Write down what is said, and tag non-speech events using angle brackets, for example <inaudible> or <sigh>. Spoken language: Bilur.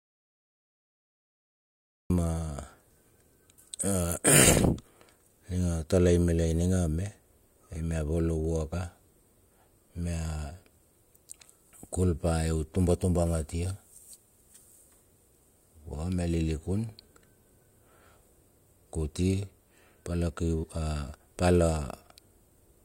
a a, <noise> ninga talai mila ininge a me. Ai mea volo vuaka mia kulpa eut tubatubang ati, vua mia lilikun kuti pala kiu a pal a